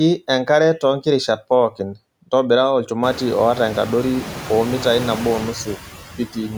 enkare too nkirishat pookin .Ntobira olchumati oata enkadori oo mitai nabo onusu (fitii